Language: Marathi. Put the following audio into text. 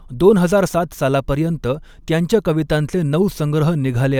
दोन हजार सात सालापर्यंत त्यांच्या कवितांचे नऊ संग्रह निघाले